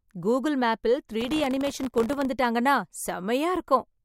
Google மேப்பில் three D animation கொண்டு வந்துட்டாங்கன்னா செமையா இருக்கும்